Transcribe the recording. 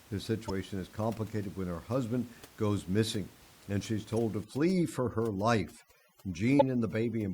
her situation is complicated when her husband goes missing and she's told to flee for her life. Jean and the baby